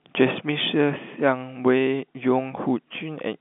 Jasmine Ser Xiang Wei and